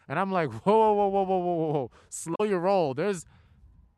and I'm like, whoa, whoa, whoa, whoa, whoa, whoa, whoa, slow your roll. There's